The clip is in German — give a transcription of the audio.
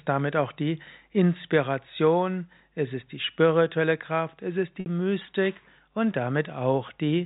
damit auch die Inspiration, es ist die spirituelle Kraft, es ist die Mystik und damit auch die